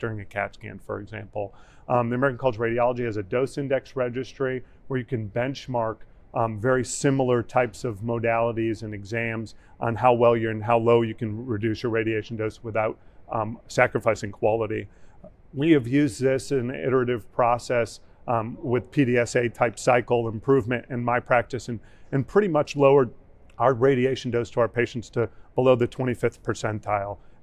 during a CAT scan, for example? Um, the American College of Radiology has a dose index registry where you can benchmark um, very similar types of modalities and exams on how well you're and how low you can reduce your radiation dose without um, sacrificing quality. We have used this in an iterative process um, with PDSA type cycle improvement in my practice and, and pretty much lowered our radiation dose to our patients to below the 25th percentile.